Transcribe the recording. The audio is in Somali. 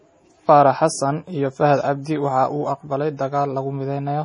Farax xassan iyo faxad cabdi waxa uu aqbalay dagaal lagu midaynayo